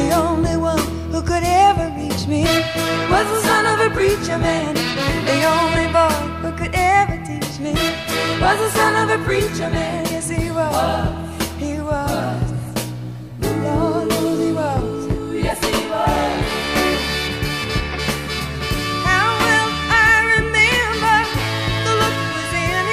The only one who could ever reach me was the son of a preacher man. The only boy who could ever teach me was the son of a preacher man. Yes, he was.